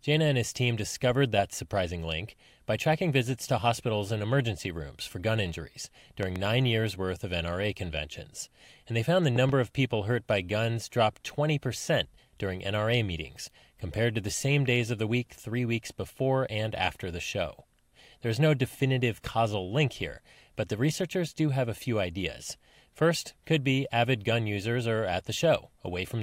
Jena and his team discovered that surprising link by tracking visits to hospitals and emergency rooms for gun injuries during nine years' worth of NRA conventions. And they found the number of people hurt by guns dropped 20% during NRA meetings compared to the same days of the week three weeks before and after the show. There's no definitive causal link here, but the researchers do have a few ideas. First, could be avid gun users are at the show, away from